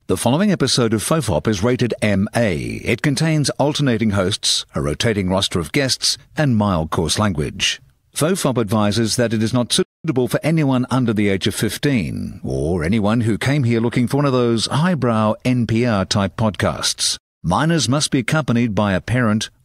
The following episode of FOFOP is rated MA. It contains alternating hosts, a rotating roster of guests, and mild coarse language. FOFOP advises that it is not suitable for anyone under the age of 15, or anyone who came here looking for one of those highbrow NPR type podcasts. Minors must be accompanied by a parent